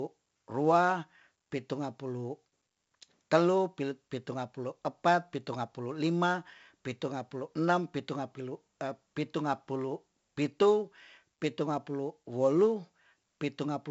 rua, pitu ngapulu telu, pitu ngapulu epat, pitu ngapulu lima, pitu ngapulu enam. pitu ngapilu- pitu ngapulu pitu, pitu ngapulu wolu, pitu ngapulu